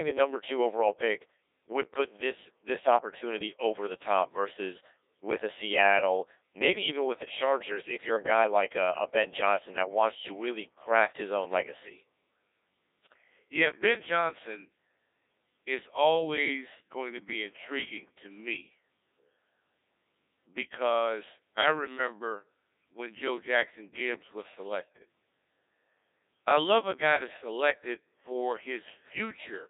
think the number two overall pick would put this this opportunity over the top versus with a Seattle maybe even with the Chargers, if you're a guy like a, uh, a Ben Johnson that wants to really craft his own legacy. Yeah, Ben Johnson is always going to be intriguing to me because I remember when Joe Jackson Gibbs was selected. I love a guy that's selected for his future